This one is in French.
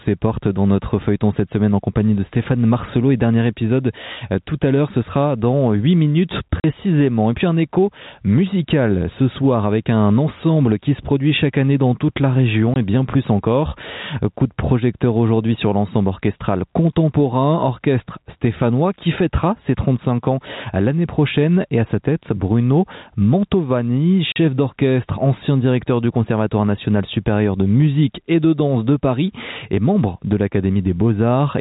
ses portes dans notre feuilleton cette semaine en compagnie de Stéphane Marcelot. Et dernier épisode euh, tout à l'heure, ce sera dans 8 minutes précisément. Et puis un écho musical ce soir avec un ensemble qui se produit chaque année dans toute la région et bien plus encore. Euh, coup de projecteur aujourd'hui sur l'ensemble orchestral contemporain, orchestre stéphanois qui fêtera ses 35 ans l'année prochaine et à sa tête Bruno Mantovani, chef d'orchestre, ancien directeur du Conservatoire national supérieur de musique et de danse de Paris et membre de l'Académie des beaux-arts.